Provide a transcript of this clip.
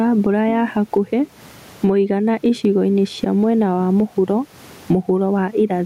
mbura ya hakuhĩ mũigana icigo-inĩ cia mwena wa mũhuro mũhuro wa